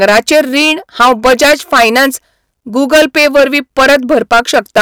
भांगराचेर रीण हांव बजाज फायनान्स त गूगल पे वरवीं परत भरपाक शकता?